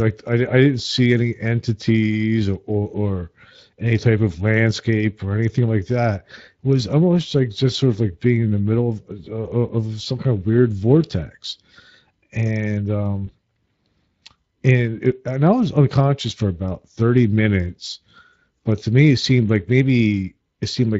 like I, I didn't see any entities or, or, or any type of landscape or anything like that. It was almost like just sort of like being in the middle of uh, of some kind of weird vortex, and um, and it, and I was unconscious for about thirty minutes, but to me it seemed like maybe it seemed like